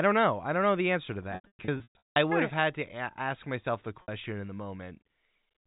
don't know. I don't know the answer to that okay. because I would right. have had to a- ask myself the question in the moment